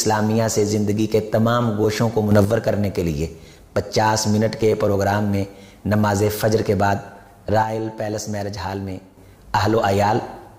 इस्लामिया से ज़िंदगी के तमाम गोशों को मुनवर करने के लिए 50 मिनट के प्रोग्राम में नमाज फ़जर के बाद रायल पैलेस मैरिज हाल में अहल आयाल